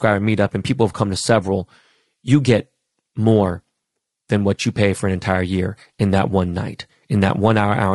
subscriber meetup and people have come to several, you get more than what you pay for an entire year in that one night in that one hour, hour